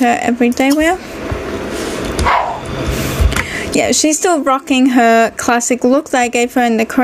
everyday wear. Yeah, she's still rocking her classic look that I gave her in the Create